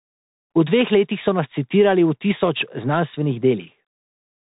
V dveh letih so nas citirali v tisoč znanstvenih delih.